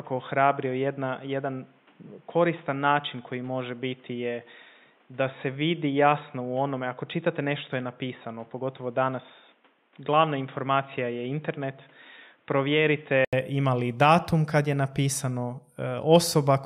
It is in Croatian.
ohrabrio, jedna, jedan koristan način koji može biti je da se vidi jasno u onome, ako čitate nešto je napisano, pogotovo danas glavna informacija je internet, provjerite ima li datum kad je napisano, e, osoba